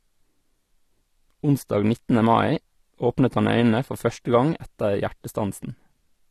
Onsdag 19. mai åpnet han øynene for første gang etter hjertestansen.